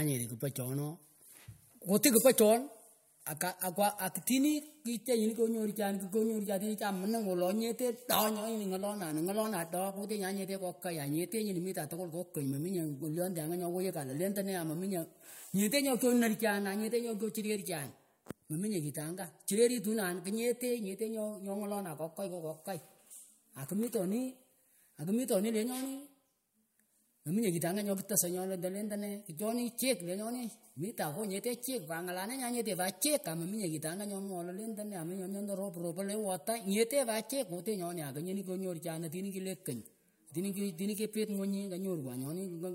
nyeteh kipachon kutih kipachon akah akwa akitinih kiteh nyinih kyonyorchan kikyonyorchan tinih cha mining wolonyeteh doh nyohnyinih ngalolan angalolan doh kutinyan nyeteh kokay anyetteh nyinah miton tkwul ngoh kany mominyeh hyaiyondeh angah nyoh wayaka la lendeneh amaminyeh nyete nyoh kyonarchan anyete nyon kyochirechan meminyeh kitangah chirekutanan knyeteh nyetteh nyoh ngalolon kokay ngon kokay akimitoni akimitonih lenyonih meminyeh kitangah nyoh ktasayh nyoledah lendaneh kchonich chik lenyonih mitan nguh nyeteh chikpat ngalanenyan nyeteh pat chik aamaminyeh kitangah nyoh mwoah lah lendeneh nyoh ropropan la ewoh atah nyeteh pat yeh kutin nyonih akanyil nyuh konyorchan tinih kileh kany tinih tinih kipit ngunyih anyorwan yonin meka